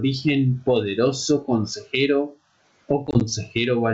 origen ‘poderoso consejero’ o ‘consejero